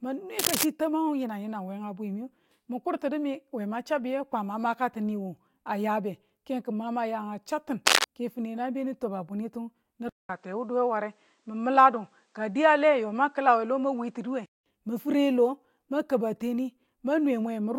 ma mwe kachi tamangu yinang yinang we a bwi miyu, mi̱ kurtinu mi we yo chabiya mi kwama makati ni wu a yabe. Ke ki̱n ma ma aya a chatin ke finenangu beni twaba bunitu ni ri̱ka tewuduwe ware mi miladu ka di a lenge, yo ma kila lo ma wiin tuduwe yo di a lenge man twaba bunitu yo di a lenge mang wu tinuwe mang fire lo man kaba teni mang nwe mwe mi